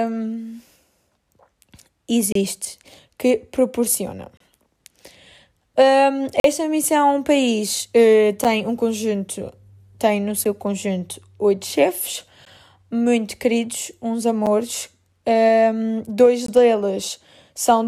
um, ehm, existe, que proporciona. Um, esta missão, é país uh, tem um conjunto, tem no seu conjunto oito chefes, muito queridos, uns amores. Um, dois deles são